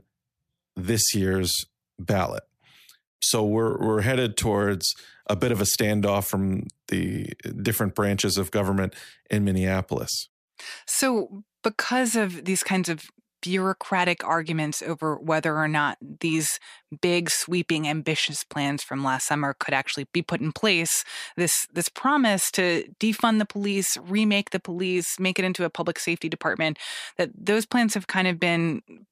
this year's ballot. So we're we're headed towards a bit of a standoff from the different branches of government in Minneapolis. So because of these kinds of bureaucratic arguments over whether or not these big sweeping ambitious plans from last summer could actually be put in place this this promise to defund the police remake the police make it into a public safety department that those plans have kind of been